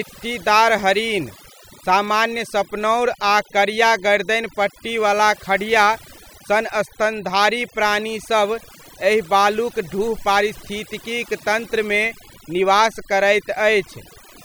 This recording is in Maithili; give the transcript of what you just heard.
चित्तीदार हरिण, सामान्य सपनौर आ करिया गर्दनि पट्टीवला खढ़िआ सन स्तनधारी प्राणी सभ एहि बालुक ढूह पारिस्थितिक तन्त्रमे निवास करैत अछि।